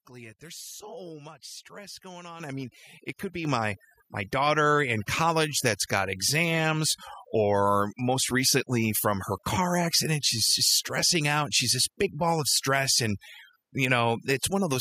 it. There's so much stress going on. I mean, it could be my my daughter in college that's got exams, or most recently from her car accident. She's just stressing out. She's this big ball of stress. And, you know, it's one of those